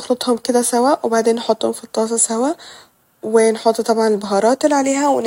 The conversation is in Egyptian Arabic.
نخلطهم كده سوا وبعدين نحطهم ف طاسة سوا ونحط طبعا البهارات الل عليها